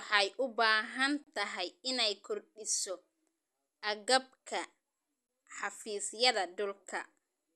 waxay u baahan tahay inay kordhiso agabka xafiisyada dhulka.